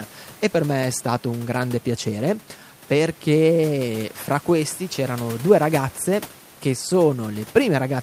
e per me è stato un grande piacere perché fra questi c'erano due ragazze che sono le prime ragazze